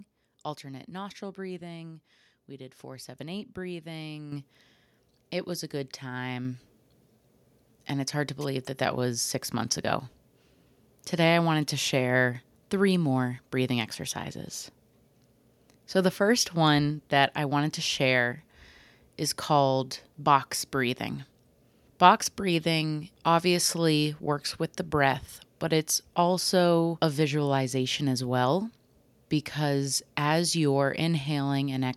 alternate nostril breathing. We did 478 breathing. It was a good time. And it's hard to believe that that was six months ago. Today, I wanted to share three more breathing exercises. So, the first one that I wanted to share is called box breathing. Box breathing obviously works with the breath, but it's also a visualization as well, because as you're inhaling and